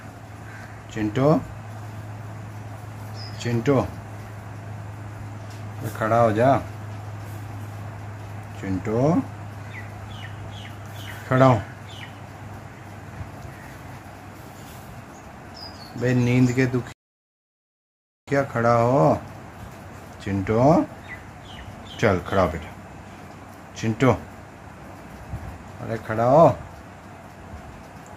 चिंटू चिंटू खड़ा हो जा चिंटू खड़ा भाई नींद के दुखिया खड़ा हो चिंटू चल खड़ा बेटा चिंटो अरे खड़ा हो